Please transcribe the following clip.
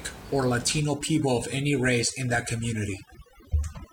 or Latino people of any race in the community.